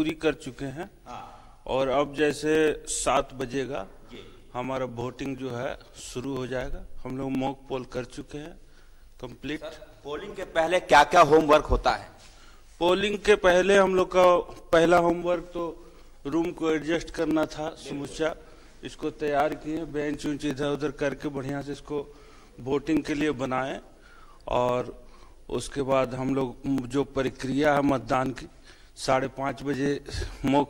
पूरी कर चुके हैं हाँ। और अब जैसे सात बजेगा हमारा वोटिंग जो है शुरू हो जाएगा हम लोग मॉक पोल कर चुके हैं कंप्लीट पोलिंग के पहले क्या क्या होमवर्क होता है पोलिंग के पहले हम लोग का पहला होमवर्क तो रूम को एडजस्ट करना था समुचा इसको तैयार किए बेंच उंच इधर उधर करके बढ़िया से इसको वोटिंग के लिए बनाएं और उसके बाद हम लोग जो प्रक्रिया है मतदान की साढ़े पाँच बजे मोक